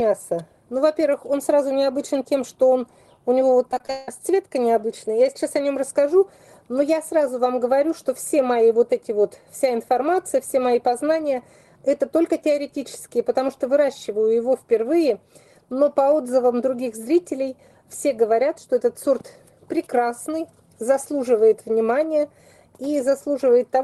мясо. Ну, во-первых, он сразу необычен тем, что он у него вот такая расцветка необычная. Я сейчас о нем расскажу, но я сразу вам говорю, что все мои вот эти вот, вся информация, все мои познания, это только теоретические, потому что выращиваю его впервые, но по отзывам других зрителей все говорят, что этот сорт прекрасный, заслуживает внимания и заслуживает того,